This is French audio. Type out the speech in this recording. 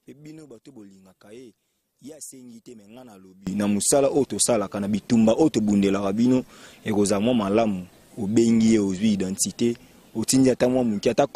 mpe bino bato bolingaka ye ye asengi te me ngai nalobi na mosala oyo tosalaka na bitumba oyo tobundelaka bino ekozala mwa malamu obengi ye ozwi identité otindi ata mwa moke ata